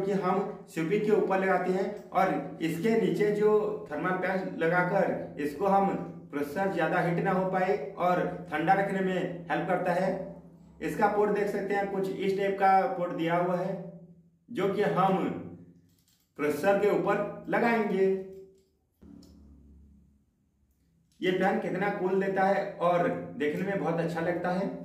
कि हम सीपी के ऊपर लगाते हैं और इसके नीचे जो थर्मल पैन लगाकर इसको हम प्रोसेसर ज़्यादा हीट ना हो पाए और ठंडा रखने में हेल्प करता है इसका पोर्ट देख सकते हैं कुछ इस टाइप का पोर्ट दिया हुआ है जो कि हम प्रोसेसर के ऊपर लगाएंगे ये फैन कितना कूल देता है और देखने में बहुत अच्छा लगता है